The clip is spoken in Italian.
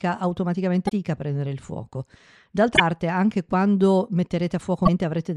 automaticamente fatica a prendere il fuoco. D'altra parte, anche quando metterete a fuoco manualmente avrete